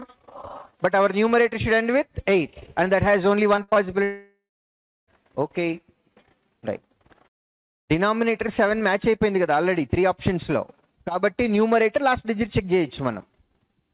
But our numerator should end with 8. And that has only one possibility. Okay. Denominator seven match అయిపోయింది కదా already three ఆప్షన్స్లో కాబట్టి numerator last digit check చేయొచ్చు మనం